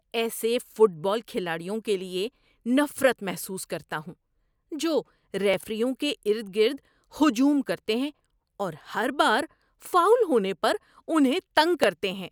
ایسے football کھلاڑیوں کے لیے نفرت محسوس کرتا ہوں جو ریفریوں کے ارد گرد ہجوم کرتے ہیں اور ہر بار فاؤل ہونے پر انہیں تنگ کرتے ہیں۔